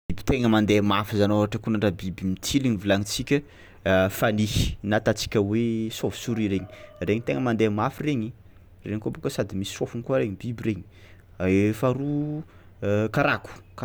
Biby tegna mandeha mafy zany ôhatra koa nandraha biby mitiligny no volagnintsika fanihy na atantsika hoe chaive souris regny, regny tegna madeha mafy regny, regny koa boka sady misy sôfiny koa i biby regny, e faharoa karako